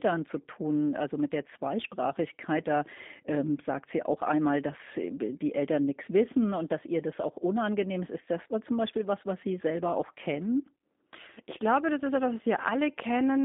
Eltern zu tun, also mit der Zweisprachigkeit. Da ähm, sagt sie auch einmal, dass äh, die Eltern nichts wissen und dass ihr das auch unangenehm ist. Ist das zum Beispiel was, was Sie selber auch kennen? Ich glaube, das ist etwas, was wir alle kennen,